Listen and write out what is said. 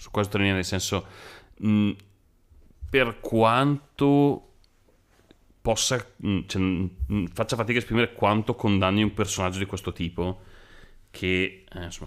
su questo nel senso, mh, mm, per quanto possa, mh, mm, cioè, mh, mm, faccia fatica a esprimere quanto condanni un personaggio di questo tipo, che eh, insomma,